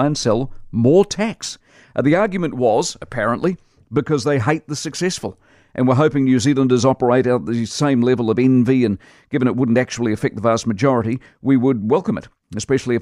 and sell more tax? Uh, the argument was, apparently, because they hate the successful and were hoping New Zealanders operate at the same level of envy and given it wouldn't actually affect the vast majority, we would welcome it especially if